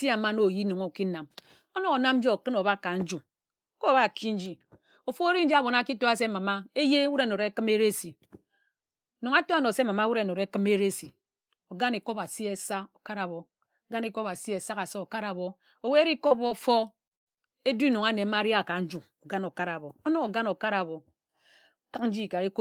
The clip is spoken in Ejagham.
āma na ōyenim na okinám onōk onam nji okún obák ka nju okiba óba ki nji ofu óreh nji aboń aki toe se mama eje wud enóda ékim eresi nnon a to ano se mama wud enóda ekim eresi ogane cup asi esa okare abo ogāne cup asi esaghasa okare abo weh eri cup ófor edu nnon áne mba ari a ka nju okun okare ábo okak nji ka egȯri